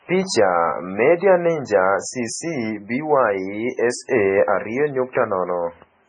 Picha: MĂdia Ninja CC BY-SA 2.0